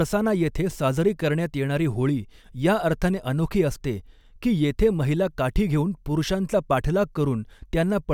बरसाना येथे साजरी करण्यात येणारी होळी या अर्थाने अनोखी असते की, येथे महिला काठी घेऊन पुरुषांचा पाठलाग करून त्यांना